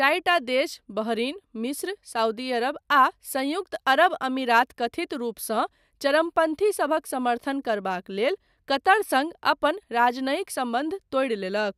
चारिटा देश, बहरीन, मिस्र, सऊदी अरब आ संयुक्त अरब अमीरात कथित रूपसँ 'चरमपन्थी' सभक समर्थन करबाक लेल कतर सङ्ग अपन राजनयिक सम्बन्ध तोड़ि लेलक।